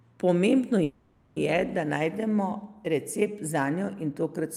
Pomembno je, da najdemo recept zanjo in tokrat